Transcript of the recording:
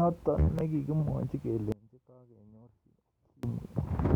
yotok ne kikimwaji kelenji ukimwi.